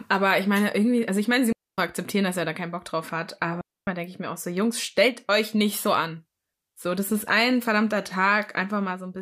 aber ich meine, irgendwie, also ich meine, sie akzeptieren, dass er da keinen Bock drauf hat. Aber denke ich mir auch so, Jungs, stellt euch nicht so an. So, das ist ein verdammter Tag, einfach mal so ein